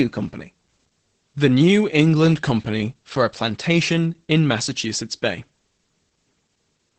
company the New England Company for a plantation in Massachusetts Bay.